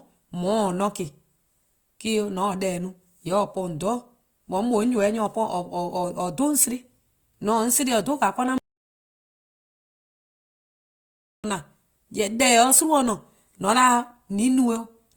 eh-: :korn dhih :mor :on taa-a deh no or-a po :on :dhororn'. Jorwor: 'on ybeh nyor :or 'dhu-a 'on 'sleh, :mor :on taa 'on 'slen-a 'dhu ka 'an :na-' jorwor: deh :eh se-a 'o :gwiei' :ne :mor 'da :an no-eh 'o